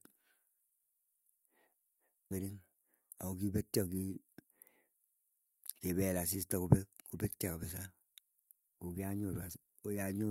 chemang'ering ako kipetyo ki kipel asista kopek kopetyo kabisa kokianyoru hasa kokianyoru